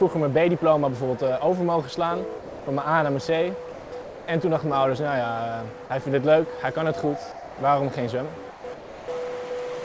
vroeger mijn B-diploma bijvoorbeeld uh, over mogen slaan. Van mijn A naar mijn C. En toen dachten mijn ouders, nou ja, eh, hij vindt het leuk, hij kan het goed. Waarom geen zwemmen?